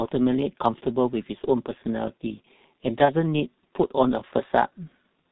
ultimately comfortable with his own personality and doesn't need put on a facade